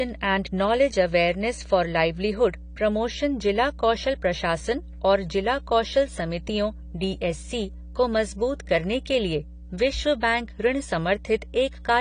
and knowledge awareness for livelihood promotion जिला कौशल प्रशासन और जिला कौशल समितियों डीएससी को मजबूत करने के लिए विश्व बैंक ऋण समर्थित एक